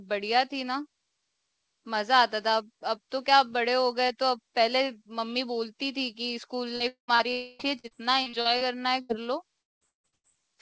बढ़िया थी ना मजा आता था अब अब तो क्या अब बड़े हो गए तो अब पहले मम्मी बोलती थी कि स्कूल लाइफ तुम्हारी है जितना एंजॉय करना है कर लो